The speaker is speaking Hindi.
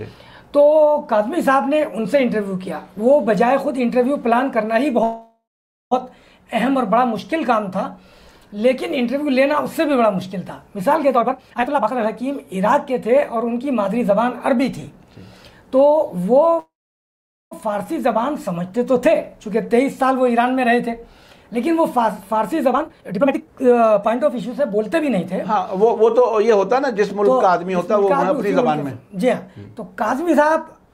तो कादमी साहब ने उनसे इंटरव्यू किया वो बजाय ख़ुद इंटरव्यू प्लान करना ही बहुत अहम और बड़ा मुश्किल काम था लेकिन इंटरव्यू लेना उससे भी बड़ा मुश्किल था मिसाल के तौर पर आयतुल्ला बाकर हकीम इराक़ के थे और उनकी मादरी ज़बान अरबी थी तो वो फ़ारसी ज़बान समझते तो थे चूँकि तेईस साल वो ईरान में रहे थे लेकिन वो फ़ारसी ज़बान डिप्लोमेटिक पॉइंट ऑफ इश्यू से बोलते भी नहीं थे हाँ वो वो तो ये होता ना जिस मुल्क तो, का आदमी होता है वो अपनी ज़बान में जी हाँ हम्म। तो काजमी साहब